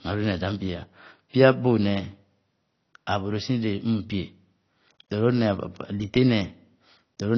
nɔ ãlu néédam bie ã. Pya bõh néé, aa bu lõõ si déé mm-pie dɔ loo neh, neh li-téh néé dɔ loo